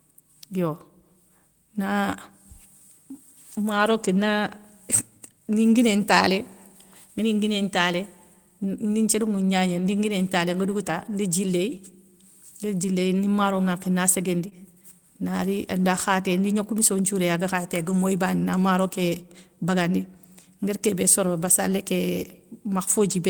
yo. Na maro ké na ni nguiné talé, nguéni nguiné ntalé, ni nthiélounŋou gnagna ndi nguiné talé nga dougouta ni dji léy ngari dji léy ni maro ŋwankhi na séguéndi, na ri anda khaté, ni gnoko misso nthiou rey aga khaté ga moyi bané, na maro ké bagandi, nguéri kébé soro bassalé ké, makhfodji bé